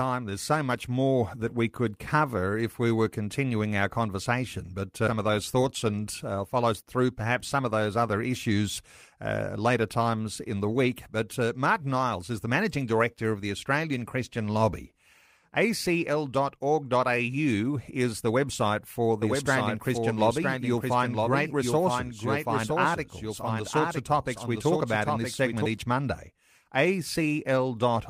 time. There's so much more that we could cover if we were continuing our conversation, but some of those thoughts and uh, follow through perhaps some of those other issues uh, later times in the week. But Martin Iles is the managing director of the Australian Christian Lobby acl.org.au is the website for the Australian Christian Lobby. You'll find great resources. You'll find articles on the sorts of topics we talk about in this segment each Monday. acl.org.au.